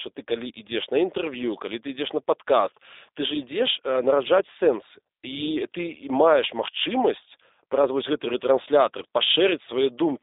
что ты калі ідзеш на інтэрв'ю калі ты ідзеш на падкаст ты же ідзеш э, нараджаць сэнсы і ты маеш магчымасць, праз вось гэты ретранслятор пашэрыць свае думкі